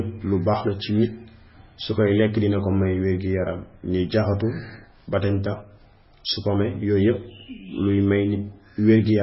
yépp lu baax la ci nit. Su koy lekk dina ko may wér-gi-yaram; muy jaxatu, batañta, suppame. Loolu yépp luy may wér-gu-yaram